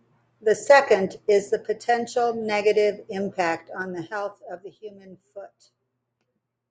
The second is the potential negative impact on the health of the human foot.